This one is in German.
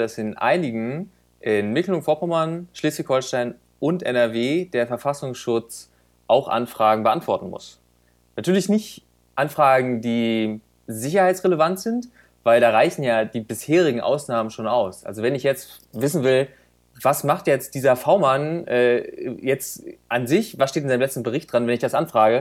dass in einigen, in Mecklenburg-Vorpommern, Schleswig-Holstein und NRW, der Verfassungsschutz auch Anfragen beantworten muss. Natürlich nicht Anfragen, die sicherheitsrelevant sind, weil da reichen ja die bisherigen Ausnahmen schon aus. Also wenn ich jetzt wissen will, was macht jetzt dieser V-Mann äh, jetzt an sich? Was steht in seinem letzten Bericht dran, wenn ich das anfrage?